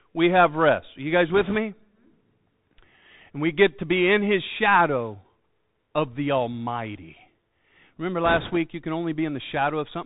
we have rest. Are you guys with me? And we get to be in his shadow of the Almighty. Remember last week, you can only be in the shadow of something